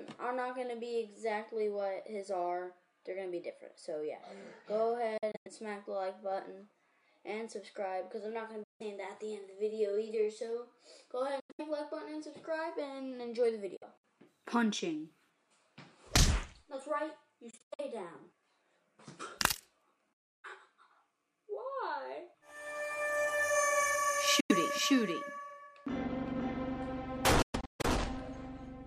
are not going to be exactly what his are. They're going to be different. So, yeah, go ahead and smack the like button and subscribe because I'm not going to saying that at the end of the video either. So, go ahead and smack the like button and subscribe and enjoy the video. Punching. That's right. You stay down. Why? Shooting.